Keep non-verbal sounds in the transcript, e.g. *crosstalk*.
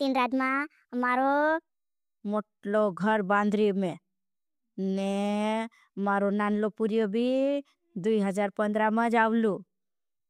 तीन राज मारो *hesitation* मोटलो घर बांधरी मे ने। मारो नानलो पुर्यो भी दूई हज्यार पंद्रा में जावलू